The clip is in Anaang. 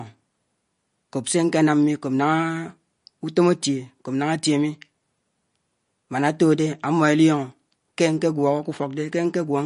kop se nke nàm mi. kop naña ùtton ákè yiè mi màn átò dè ámmò elióñó ke ánkè gwóhó k'ùfók dè kè nkè gwó